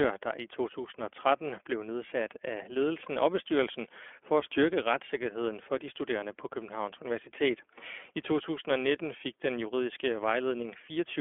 der i 2013 blev nedsat af ledelsen og bestyrelsen for at styrke retssikkerheden for de studerende på Københavns Universitet. I 2019 fik den juridiske vejledning 24